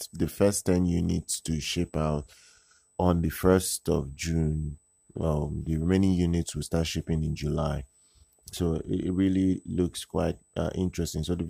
the first 10 units to ship out on the 1st of June. Well, um, the remaining units will start shipping in July. So it really looks quite uh, interesting. So the